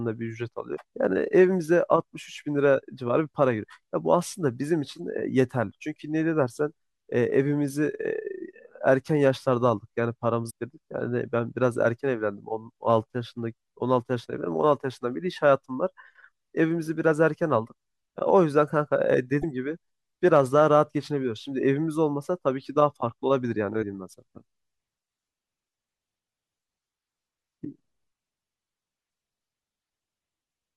bir ücret alıyor. Yani evimize 63 bin lira civarı bir para giriyor. Ya bu aslında bizim için e, yeterli. Çünkü niye dersen e, evimizi e, erken yaşlarda aldık. Yani paramızı biriktirdik. Yani ben biraz erken evlendim. 16 yaşında 16 yaşında evlendim. 16 yaşından beri iş hayatım var. Evimizi biraz erken aldık. Ya o yüzden kanka e, dediğim gibi biraz daha rahat geçinebiliyoruz. Şimdi evimiz olmasa tabii ki daha farklı olabilir yani diyeyim ben sana.